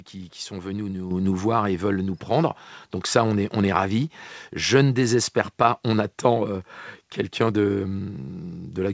qui, sont venues nous, voir et veulent nous prendre. Donc, ça, on est, on est ravis. Je ne désespère pas. On attend euh, quelqu'un de, de la